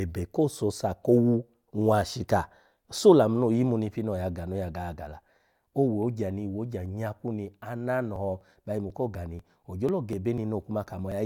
ko sosa nwashika so olamu ni oyimu ni pini oya ganu ya ga gala, owo ogya ni wogya nyakwu ni ananaho ba yimu ko ga ni ogyolo gebe ni no okamo oya